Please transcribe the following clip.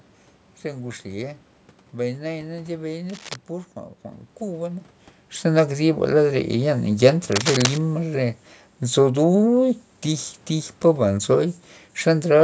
re ngud xlye mbay naya na ndyebeina pur jwa'njwa'n kuba xenak thi a lad reya ya na ngeltra re lim re anta nzo duy tij- tij poba nzoy xa ndraxa